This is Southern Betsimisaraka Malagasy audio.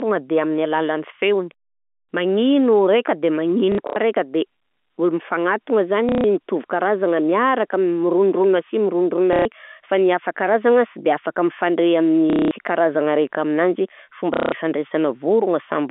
vorogna de amin'ny alalan'ny feony, magneno raika de magneno koa raika de eo mifagnatogna zany gny mitovy karazagna, miaraka mirondrona asy mirondrona ary fa ny hafa karazagna sy de afaka mifandray amin'ny sy karazagna raika aminanjy, fomba fifandraisagna vorogna samby